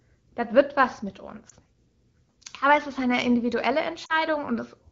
das wird was mit uns. Aber es ist eine individuelle Entscheidung und das,